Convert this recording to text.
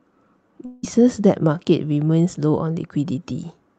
Greece's debt market remains low on liquidity